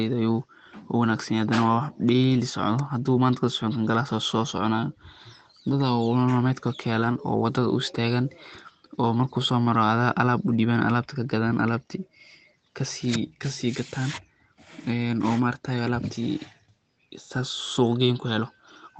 ayuu uwanagsan yahay, hadane waa wax [daily]socda, haduu maanta soconi ku kale ayaa soconaa, dad ayaa nolol malmeedkooda kahelaan oo wadada u istaagan, oo marku soo maro alaab kagadaan, alaabti kasii gataan, oo alaabti saas suuq geyn kuhelo